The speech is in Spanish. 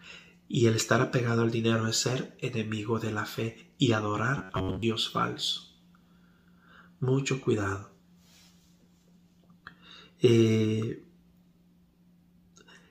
Y el estar apegado al dinero es ser enemigo de la fe y adorar a un Dios falso. Mucho cuidado. Eh,